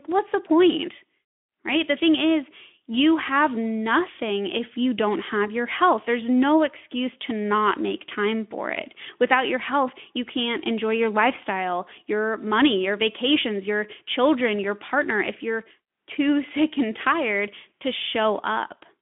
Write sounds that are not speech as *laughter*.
what's the point? Right? The thing is, you have nothing if you don't have your health. There's no excuse to not make time for it. Without your health, you can't enjoy your lifestyle, your money, your vacations, your children, your partner if you're too *laughs* sick and tired to show up.